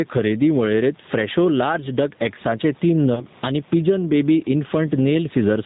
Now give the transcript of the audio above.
खरेदी वळेरेंत Fresho large duck एग्साचे तीन नग आनी पिजन बेबी इन्फन्ट नेल सिसॉर्सांचे